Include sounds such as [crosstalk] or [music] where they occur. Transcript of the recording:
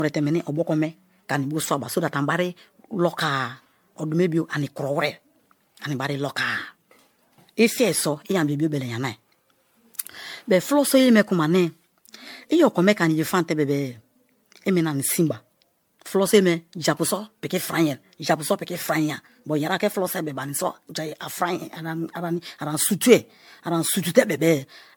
were te meni obokome ke anibio swaba so that ani bari loko-a odume bio ani kuro were ani bai loko-a i fiye so̱ i ani be biobele yana i but fulo soye me kuma ane i okom e ke ani ye famte bebe i meni ani sinba, fulo soye me jaipu so piki fri-e̱ jaipu so̱ piki fri-a but yeri ake fulo soi bebe [unintelligible] arani sutue a ani sutu-te bebe-e